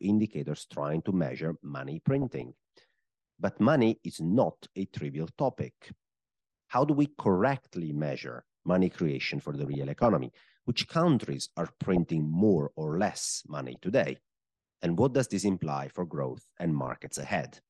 indicators trying to measure money printing. But money is not a trivial topic. How do we correctly measure money creation for the real economy. Which countries are printing more or less money today? And what does this imply for growth and markets ahead?